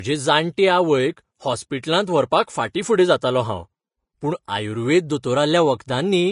म्हजे जाण्टे आवयक हॉस्पिटलांत व्हरपाक फाटिंफुडें जातालों हांव, पूण आयुर्वेद दोतोराल्या वखदांनी